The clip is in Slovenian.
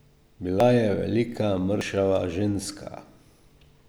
Bila je velika, mršava ženska.